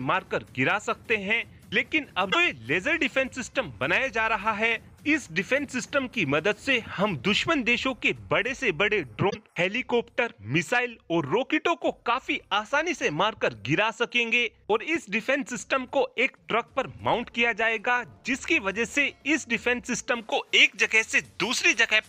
मारकर गिरा सकते हैं लेकिन अब जो ये लेजर डिफेंस सिस्टम बनाया जा रहा है इस डिफेंस सिस्टम की मदद से हम दुश्मन देशों के बड़े से बड़े ड्रोन हेलीकॉप्टर मिसाइल और रॉकेटों को काफी आसानी से मारकर गिरा सकेंगे और इस डिफेंस सिस्टम को एक ट्रक पर माउंट किया जाएगा जिसकी वजह से इस डिफेंस सिस्टम को एक जगह से दूसरी जगह